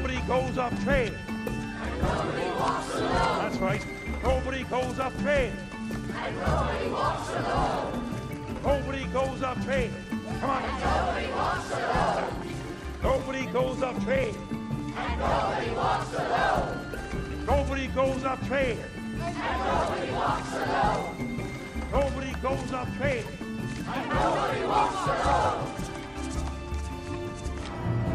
goes up trail. And nobody walks alone. That's right. Nobody goes up trail. And nobody walks alone. Nobody goes up trail. Come on. And nobody walks alone. Nobody goes up trail. And nobody walks alone. Nobody goes up trail. And nobody walks alone. Nobody goes up trail.